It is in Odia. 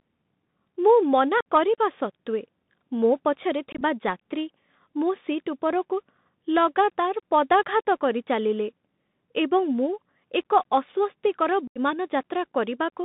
ମୁଁ ମନା କରିବା ସତ୍ତ୍ୱେ, ମୋ ପଛରେ ଥିବା ଯାତ୍ରୀ, ମୋ ସିଟ ଉପରକୁ ଲଗାତାର ପଦାଘାତ କରିଚାଲିଲେ, ଏବଂ ମୁଁ ଏକ ଅସ୍ଵସ୍ତିକର ବିମାନ ଯାତ୍ରା କରିବାକୁ